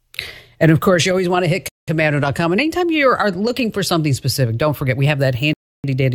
And of course, you always want to hit komando.com. And anytime you are looking for something specific, don't forget we have that handy dandy